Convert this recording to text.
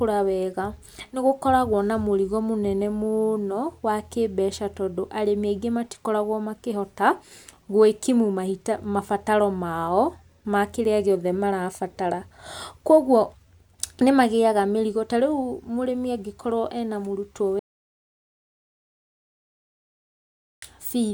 wega. Nĩgũkoragwo na mũrigo mũnene mũno wa kĩmbeca, tondũ arĩmi aingĩ matikoragwo makĩhota gũĩkimu mabataro mao, makĩrĩa gĩothe marabatara. Koguo nĩmagĩaga mũrigo, tarĩũ mũrĩmi angĩkorwo ena mũrutwo